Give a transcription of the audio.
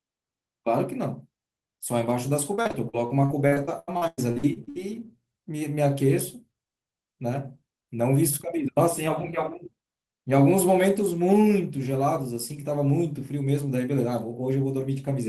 Claro que não. Só embaixo das cobertas. Eu coloco uma coberta a mais ali e me, me aqueço, né? Não visto camisa. Nossa, em algum, em algum- em alguns momentos muito gelados, assim, que tava muito frio mesmo, daí beleza. Ah, hoje eu vou dormir de camiseta,